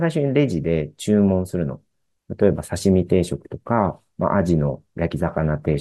最初にレジで注文するの。例えば、刺身定食とか、まあ、アジの焼き魚定